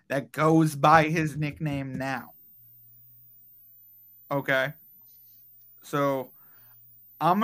that goes by his nickname now. Okay. So I'm